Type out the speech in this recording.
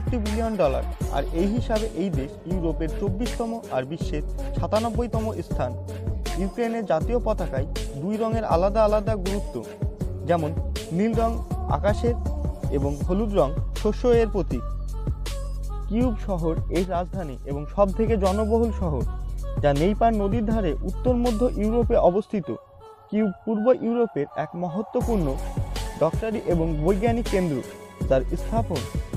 billion dollar আর এই হিসাবে এই দেশ ইউরোপের চব্বিশতম আর বিশ্বের সাতানব্বইতম স্থান ইউক্রেনের জাতীয় পতাকায় দুই রঙের আলাদা আলাদা গুরুত্ব যেমন নীল রং আকাশের এবং হলুদ রং শস্য এর প্রতীক কিউব শহর এর রাজধানী এবং সব থেকে জনবহুল শহর যা নেইপার নদীর ধারে উত্তর মধ্য ইউরোপে অবস্থিত কিউব পূর্ব ইউরোপের এক মহত্বপূর্ণ ডক্টরি এবং বৈজ্ঞানিক কেন্দ্র যার স্থাপন